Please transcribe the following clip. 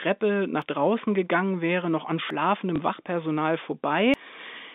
Treppe nach draußen gegangen wäre, noch an schlafendem Wachpersonal vorbei.